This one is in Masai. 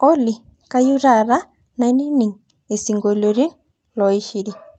olly kayeu taata naning singolioti looshire